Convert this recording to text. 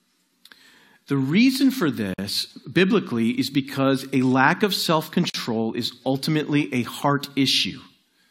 The reason for this, biblically, is because a lack of self control is ultimately a heart issue.